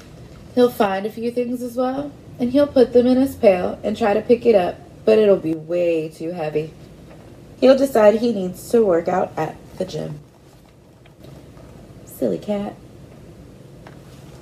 He'll find a few things as well, and he'll put them in his pail and try to pick it up, but it'll be way too heavy. He'll decide he needs to work out at the gym. Silly cat.